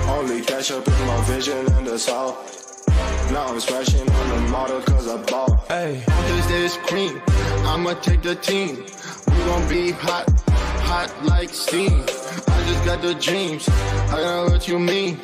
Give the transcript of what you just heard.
Only catch up in my vision and that's all Now I'm smashing on the model cause I ball Hey, this is cream, I'ma take the team We gon' be hot, hot like steam I just got the dreams, I don't know what you mean